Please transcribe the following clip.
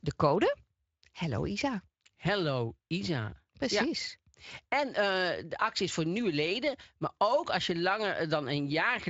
de code Hello Isa. Hello Isa. Precies. En eh, de actie is voor nieuwe leden. Maar ook als je langer eh, dan een jaar